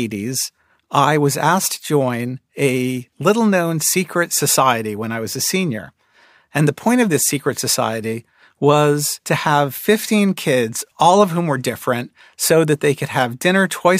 80s, I was asked to join a little known secret society when I was a senior. And the point of this secret society was to have 15 kids, all of whom were different, so that they could have dinner twice